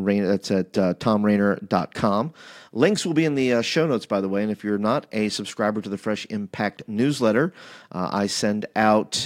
Rainer, that's at uh, thomrainer.com. Links will be in the uh, show notes, by the way. And if you're not a subscriber to the Fresh Impact newsletter, uh, I send out